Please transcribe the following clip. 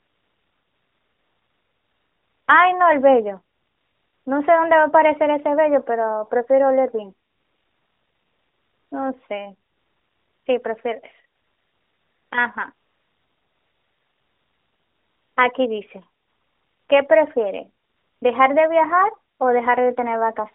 Ay, no, el vello. No sé dónde va a aparecer ese vello, pero prefiero oler bien. No sé. Sí, prefiero eso. Ajá. Aquí dice. ¿Qué prefieres? ¿Dejar de viajar o dejar de tener vacaciones?